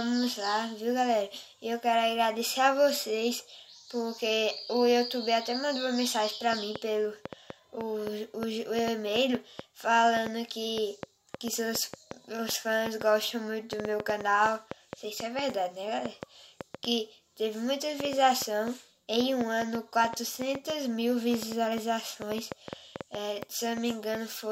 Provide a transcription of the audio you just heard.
vamos lá, viu, galera? Eu quero agradecer a vocês porque o YouTube até mandou uma mensagem para mim pelo o, o, o e-mail falando que, que seus os fãs gostam muito do meu canal. Não sei se é verdade, né, galera? Que teve muita visualização. Em um ano, 400 mil visualizações. É, se eu não me engano,